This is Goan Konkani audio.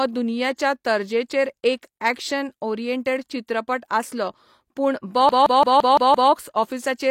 दुनियाच्या तर्जेचेर एक ऍक्शन ओरिएंटेड चित्रपट आसलो, पूण बॉक्स ऑफिसाचेर